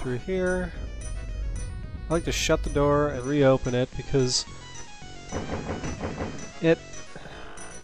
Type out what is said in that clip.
through here. I like to shut the door and reopen it because it